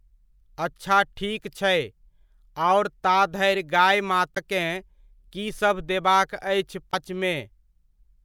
अच्छा ठीक छै, आओर ता धरि गाए माताकेँ कीसभ देबाक अछि पाचमे?